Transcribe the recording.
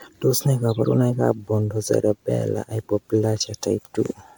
Tos nee koborunoikab Pontocerebellar hypoplasia type 2?